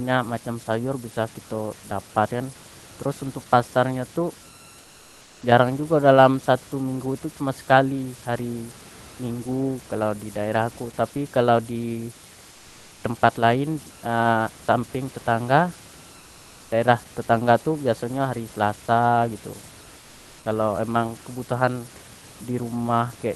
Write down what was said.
banyak macam nyo sayur, bisa kito dapat kan terus untuk pasar nyo tu jarang jugo dalam satu minggu tu cuma sekali hari minggu kalau di daerah ku, tapi kalau di tempat lain samping tetangga daerah tetangga tu biaso nyo hari selasa gitu kalau emamg kebutuhan di rumah kayak